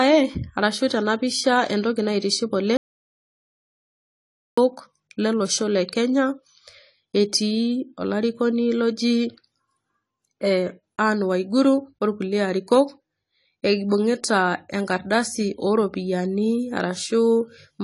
bae tena pisha entoki naitiship oleng' lolosho le Kenya, etii olarikoni oji Ann waiguru o kulie arikok, eibung'ita enkardasi o iropiani ashu